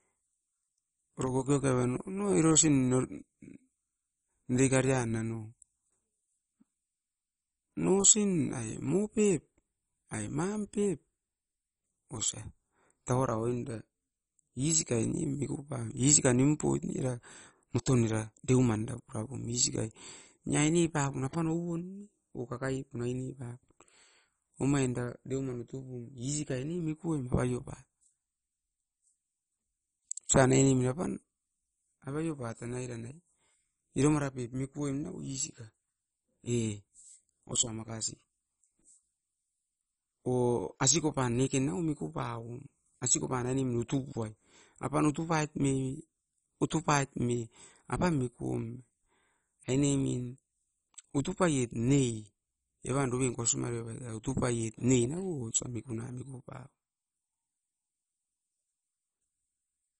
Oro kokoe anoa no erasin nerivarian, nosin, mam pep, osa tau ara. Isikai nee miku pauom, isika nim poit ne, nia aine papun apan ouon ne era isikat. Omain era miku pum isikai ne mikuoim, nia kakaipum apan nesiai ounen. Osan aine apan usim poimit, avaiopatanan ne, e osa makasi. O askopan era no miku puam aine utu puai. Apan utu pait me apan mikuom, ainemin utu paiet nei ne miku paom.